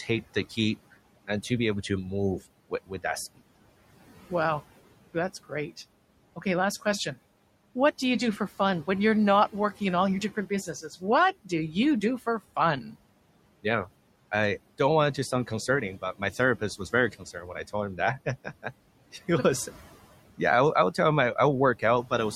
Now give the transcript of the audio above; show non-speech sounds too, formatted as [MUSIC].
take the heat and to be able to move with, with that speed. Wow, that's great. Okay, last question. What do you do for fun when you're not working in all your different businesses? What do you do for fun? Yeah, I don't want it to sound concerning, but my therapist was very concerned when I told him that. [LAUGHS] [LAUGHS] it was yeah I'll, i tell him i'll work out but i'll